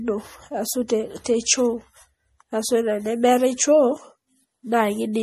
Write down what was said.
asu te choo, asu tenemeetai choo, na kidimi